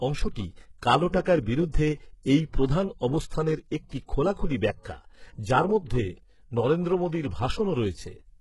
অংশটি কালো টাকার বিরুদ্ধে এই প্রধান অবস্থানের একটি খোলাখুলি ব্যাখ্যা, যার মধ্যে নরেন্দ্র মোদীর ভাষণও রয়েছে।